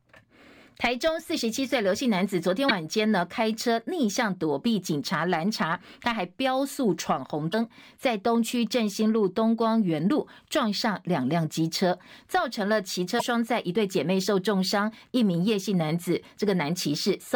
台中四十七岁刘姓男子昨天晚间呢，开车逆向躲避警察拦查，他还飙速闯红灯，在东区振兴路东光园路撞上两辆机车，造成了骑车双载一对姐妹受重伤，一名叶姓男子这个男骑士送